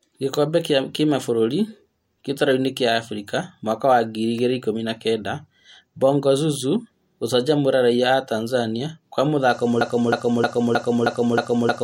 Gĩkombe gĩa kĩmabũrũri gĩtaro-inĩ kĩa Afrika mwaka wa ngiri igĩrĩ ikũmi na kenda: Bongo Zozo gũcanjamũra raiya atanzania kwa mũthako mũritũ